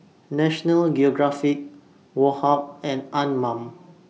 National Geographic Woh Hup and Anmum